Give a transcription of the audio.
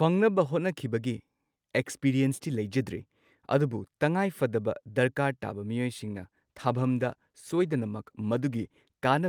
ꯐꯪꯅꯕ ꯍꯣꯠꯅꯈꯤꯕꯒꯤ ꯑꯦꯛꯁꯄꯤꯔꯤꯌꯦꯟꯁꯇꯤ ꯂꯩꯖꯗ꯭ꯔꯦ ꯑꯗꯨꯕꯨ ꯇꯉꯥꯏꯐꯗꯕ ꯗꯔꯀꯥꯔ ꯇꯥꯕ ꯃꯤꯑꯣꯏꯁꯤꯡꯅ ꯊꯥꯕꯝꯗ ꯁꯣꯏꯗꯅꯃꯛ ꯃꯗꯨꯒꯤ